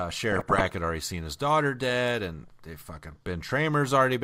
Sheriff Brackett already seen his daughter dead, and they fucking Ben Tramer's already